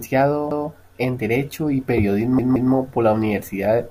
licenciado en derecho y periodismo por la Universidad